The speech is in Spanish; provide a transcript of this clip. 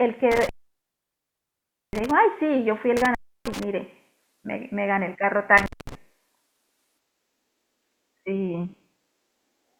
él, quedó dijo, ay, sí, yo fui el mire, me, me gané el carro tanque. Sí,